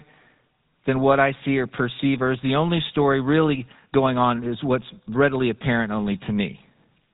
than what I see or perceive? Or is the only story really going on is what's readily apparent only to me?